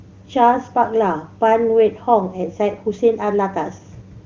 Charles Paglar Phan Wait Hong and Syed Hussein Alatas